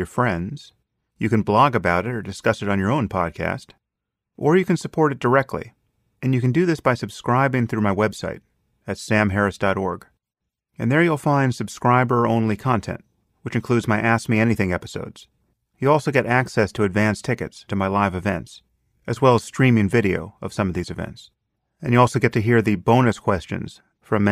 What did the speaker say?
your friends. You can blog about it or discuss it on your own podcast. Or you can support it directly. And you can do this by subscribing through my website at samharris.org. And there you'll find subscriber only content, which includes my Ask Me Anything episodes. You also get access to advance tickets to my live events, as well as streaming video of some of these events. And you also get to hear the bonus questions from